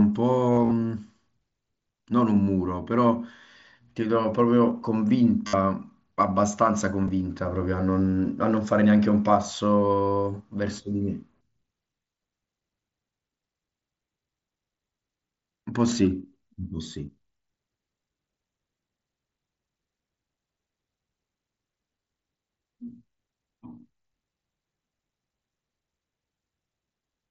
un po', mh, non un muro, però ti vedo proprio convinta, abbastanza convinta proprio a non, a non fare neanche un passo verso di me. Un po' sì, un po' sì.